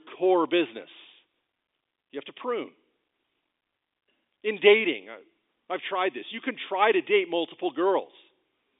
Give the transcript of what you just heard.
core business. You have to prune. In dating, I've tried this. You can try to date multiple girls.